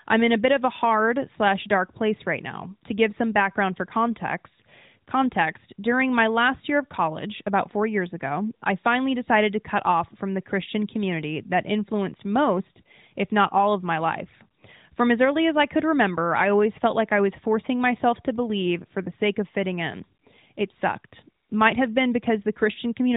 I'm in a bit of a hard slash dark place right now. To give some background for context, context, during my last year of college, about four years ago, I finally decided to cut off from the Christian community that influenced most, if not all, of my life. From as early as I could remember, I always felt like I was forcing myself to believe for the sake of fitting in. It sucked might have been because the Christian community